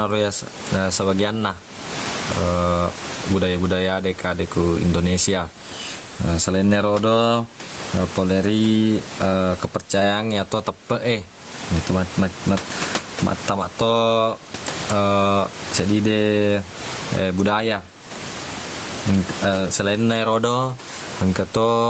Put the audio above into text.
naro yase- ya sebagianna budaya-budaya de engka de ku indonesia. Na selainna erodo pole ri kepercayaangnge atau teppeq e na tu mat- mat- mattama to seddide budaya selainna erodo engka to